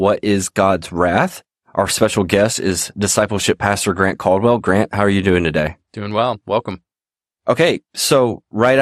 what is God's wrath. Our special guest is discipleship pastor Grant Caldwell. Grant, how are you doing today? Doing well. Welcome. Okay, so right